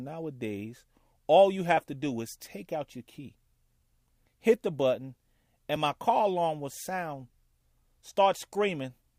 Nowadays, all you have to do is take out your key, hit the button, and my car alarm will sound, start screaming,